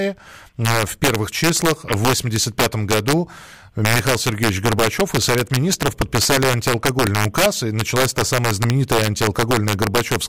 э, в первых числах, в 85 году Михаил Сергеевич Горбачев и Совет министров подписали антиалкогольный указ, и началась та самая знаменитая антиалкогольная Горбачевская